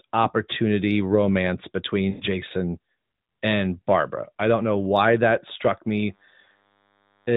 opportunity romance between Jason and Barbara. I don't know why that struck me